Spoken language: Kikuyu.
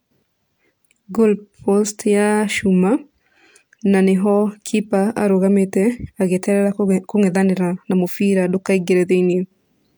goal post ya cuma na nĩho keeper arũgamĩte agĩeterera kũng'enthanĩra na mũbira ndũkaingire thĩiniĩ.